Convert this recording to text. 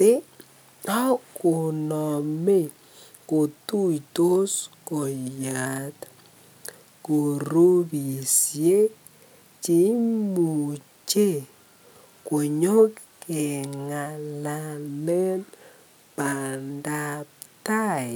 ak konome kotuitos koyaat kurubishek cheimuche konyo kengalalen badab taai